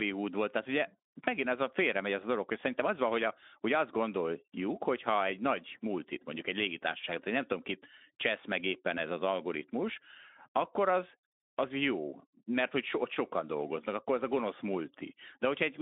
Hood volt. Tehát ugye megint ez a félre megy ez a dolog, hogy szerintem az van, hogy, a, hogy azt gondoljuk, hogyha egy nagy multit, mondjuk egy légitársaságot, vagy nem tudom kit csesz meg éppen ez az algoritmus, akkor az az jó, mert hogy so- sokan dolgoznak, akkor az a gonosz multi. De hogyha egy,